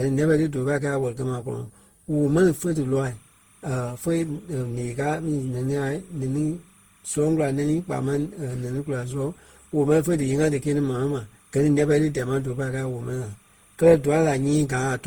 ni nîa-pɛlɛɛ ti dífe pai kɛ̂i a wɛli-kɛ́-ma kɔlɔŋ. Woo mɛni fe díloai féi ǹee káa mi nɛnii ŋai nɛnî surɔŋ kulai nɛni kpaa máŋ nɛnii kula soŋ woo mɛni fe díyee-ŋa díkie-ní maa mɛni ma gɛ ni nîa-pɛ́lɛɛ ti dia máŋ dífe pâi kɛi a woo mɛni ŋai. Kɛ́lɛ dua láa nyii gáa a